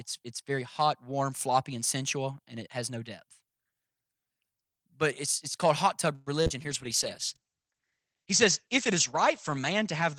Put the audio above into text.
it's, it's very hot, warm, floppy, and sensual, and it has no depth. But it's, it's called hot tub religion. Here's what he says He says, If it is right for man to have the